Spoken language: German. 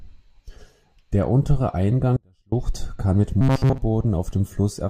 Der untere Eingang Schlucht kann mit Motorbooten auf dem Fluss